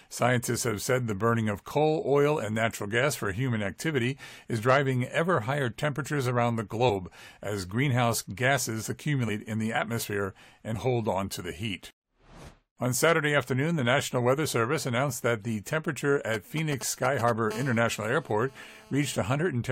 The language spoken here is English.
Scientists have said the burning of coal, oil, and natural gas for human activity is driving ever higher temperatures around the globe as greenhouse gases accumulate in the atmosphere and hold on to the heat. On Saturday afternoon, the National Weather Service announced that the temperature at Phoenix Sky Harbor International Airport reached 110